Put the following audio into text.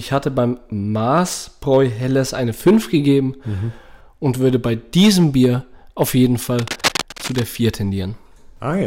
ich hatte beim Maßbräu Helles eine 5 gegeben mhm. und würde bei diesem Bier auf jeden Fall zu der 4 tendieren. Ah ja.